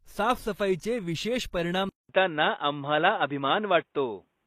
साफसफाईचे विशेष परिणाम देताना आम्हाला अभिमान वाटतो.